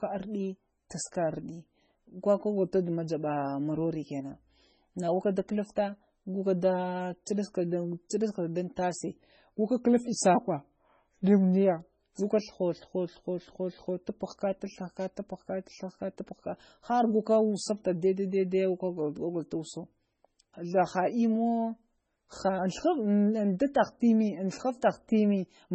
ərdə taka ərdə ka kagdo todu majaɓa morwe kanan na koka da kulufta goka da tuɗufka dani tasa goka kuluf asakwa lubuya ghazeh ghulzehe ghulzehe tupuaka tu ghulya hargo ka wusufta daidaiya kagolo ta wasu ghla ha immiyo ghaffa am dataha təmə